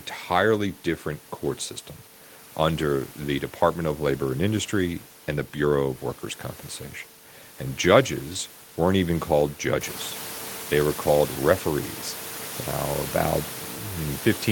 entirely different court system under the Department of Labor and Industry and the Bureau of Workers' Compensation. And judges weren't even called judges, they were called referees. Now, about hmm, 15